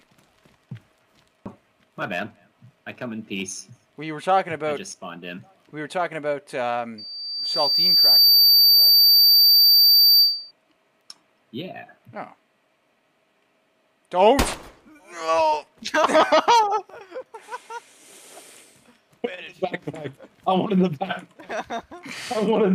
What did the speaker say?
My bad. I come in peace. We were talking about. I just spawned in. We were talking about um, saltine crackers. Do you like them? Yeah. No. Don't. No. I wanted the back. I wanted